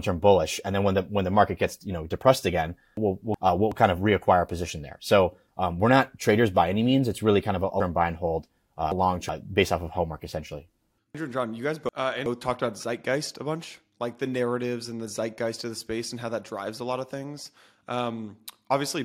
long-term bullish. And then when the, when the market gets, you know, depressed again, uh, we'll, we'll, we'll kind of reacquire a position there. So, um, we're not traders by any means. It's really kind of a, a long-term buy and hold, uh, based off of homework essentially. Uh, Andrew and John, you guys both talked about zeitgeist a bunch, like the narratives and the zeitgeist of the space and how that drives a lot of things. Um, obviously